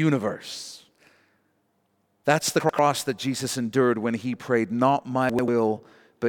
universe. That's the cross that Jesus endured when he prayed, Not my will, but